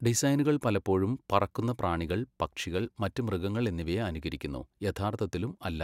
ഡിസൈനുകൾ പലപ്പോഴും പറക്കുന്ന പ്രാണികൾ, പക്ഷികൾ, മറ്റ് മൃഗങ്ങൾ എന്നിവയെ അനുകരിക്കുന്നു, യഥാർത്ഥത്തിലും